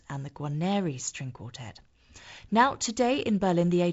and the Guarneri String Quartet. Now, today in Berlin, the